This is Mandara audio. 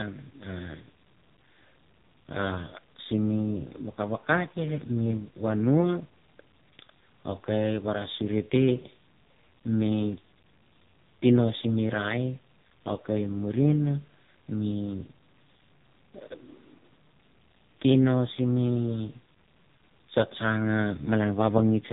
an. A simi vakavake mi vano ok varasuria te mi tino simi rai, ok murin mi tino simi tsa tsang navangits